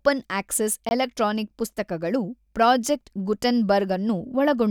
Open access electronic ಪುಸ್ತಕಗಳು project Gutenberg ಅನ್ನು ಒಳಗೊಂಡಿದೆ.